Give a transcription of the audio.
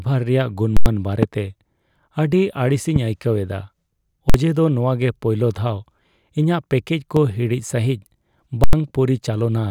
ᱥᱟᱨᱵᱷᱟᱨ ᱨᱮᱭᱟᱜ ᱜᱩᱱᱢᱟᱱ ᱵᱟᱨᱮᱛᱮ ᱟᱹᱰᱤ ᱟᱹᱲᱤᱥᱤᱧ ᱟᱹᱭᱠᱟᱹᱣ ᱮᱫᱟ, ᱚᱡᱮ ᱫᱚ ᱱᱚᱶᱟᱜᱮ ᱯᱳᱭᱞᱳ ᱫᱷᱟᱣ ᱤᱧᱟᱹᱜ ᱯᱮᱠᱮᱡ ᱠᱚ ᱦᱤᱲᱤᱡ ᱥᱟᱹᱦᱤᱡ ᱵᱟᱝ ᱯᱚᱨᱤᱪᱟᱞᱚᱱᱟ